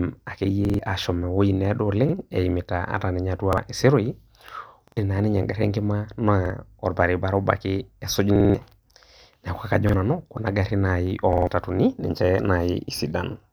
akeyeie aashom ewuei needo oleng' eimita ata iseroi. Ore naa ninye engarri enkima naa olbaribara obo ake esuj ninye, neeku kajo nanu kuna garrin naai oomatatuni ninche naai sidan.